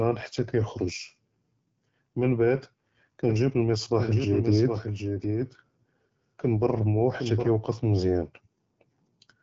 חתא כיכרוג', מןבעד כנג'יב אלמצבּאח אלג'דיד כנברמו חתא כאיווקף מזיאן